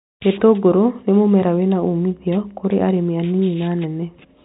Gĩtũngũrũ nĩ mũmera wĩna umithio kũrĩ arĩmi anini na anene